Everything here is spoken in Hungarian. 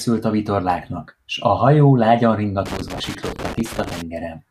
a vitorláknak, s a hajó lágyan ringatózva siklott a tiszta tengeren.